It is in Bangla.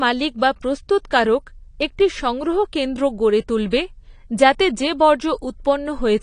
মালিক বা প্ৰস্তুতকারক একটি সংগ্রহ কেন্দ্র গড়ে তুলবে যাতে যে বর্জ্য উৎপন্ন হয়েছে